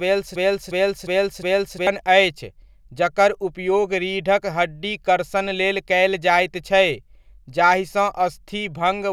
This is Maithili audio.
अछि जकर उपयोग रीढ़क हड्डी कर्षण लेल कयल जाइत छै जाहिसँ अस्थि भङ्ग